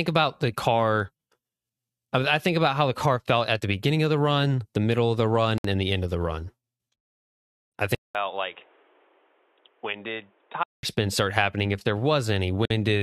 about the car. I think about how the car felt at the beginning of the run, the middle of the run, and the end of the run. I think about like when did tire spin start happening if there was any? When did